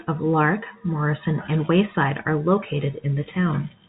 of Lark, Morrison, and Wayside are located in the town.